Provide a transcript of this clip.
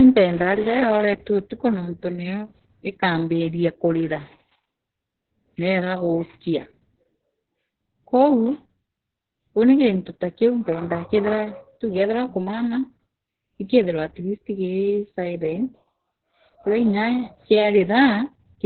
impendaa riria yoonthe utuku noontu nio ikaambiria kurira niogegukia kwou uuni gintu takiu mpendaa kithira tuugee ethira ukumama ikiithire atleast gii silent uriainya kiarira